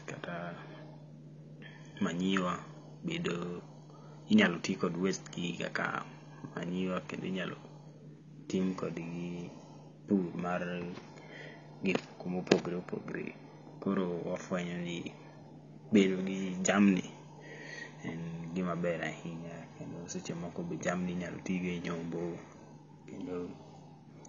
kata manyiwa bedo inyalo ti kod waste gi kaka manyiwa. kendo inyalo tim kodgi pur mar gik mopogre opogre. Koro wafwenyo ni bedo gi jamni en gima ber ahinya, kendo seche moko be jamni inyalo tigo e nyombo. Kendo